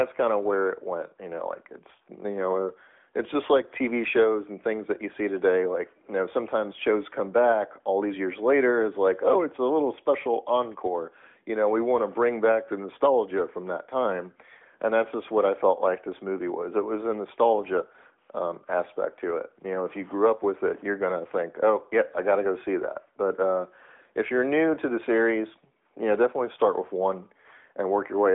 that's kind of where it went, you know, like it's, you know, it's just like TV shows and things that you see today. Like, you know, sometimes shows come back all these years later is like, oh, it's a little special encore. You know, we want to bring back the nostalgia from that time. And that's just what I felt like this movie was. It was a nostalgia um, aspect to it. You know, if you grew up with it, you're going to think, oh, yep, yeah, I got to go see that. But uh, if you're new to the series, you know, definitely start with one and work your way